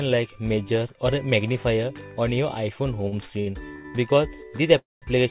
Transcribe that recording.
like measure or a magnifier on your iPhone home screen because these applications